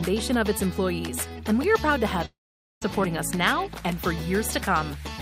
foundation of its employees, and we are proud to have supporting us now and for years to come.